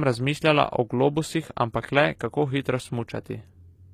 razmišljala o globusih, ampak le, kako hitro smučati.